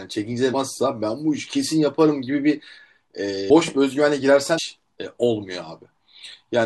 çekincelerin olmazsa ben bu işi kesin yaparım gibi bir e, boş bir özgüvenle girersen iş e, olmuyor abi. Yani